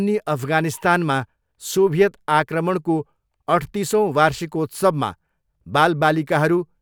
अफगानिस्तानमा सोभियत आक्रमणको अठतिसौँ वार्षिकोत्सवमा बालबालिकाहरू